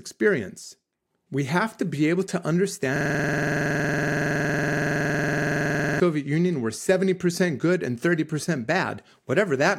experience. We have to be able to understand Soviet Union were 70% good and 30% bad, whatever that